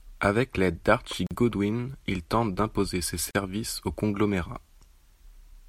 Avec l’aide d’Archie Goodwin, il tente d’imposer ses services au conglomérat.